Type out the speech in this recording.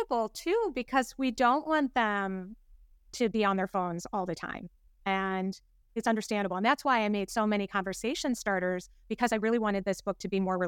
too, because we don't want them to be on their phones all the time. And it's understandable. And that's why I made so many conversation starters because I really wanted this book to be more